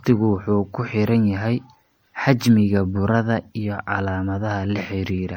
Waqtigu wuxuu ku xiran yahay xajmiga burada iyo calaamadaha la xiriira.